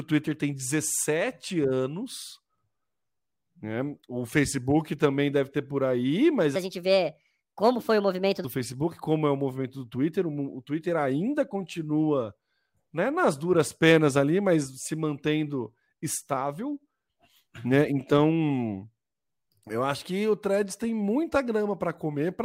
o Twitter tem 17 anos, né? O Facebook também deve ter por aí, mas a gente vê como foi o movimento do Facebook, como é o movimento do Twitter. O, o Twitter ainda continua né, nas duras penas ali, mas se mantendo estável, né? Então, eu acho que o Threads tem muita grama para comer